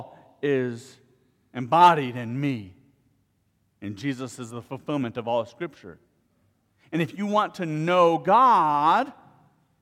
is embodied in me. And Jesus is the fulfillment of all Scripture. And if you want to know God,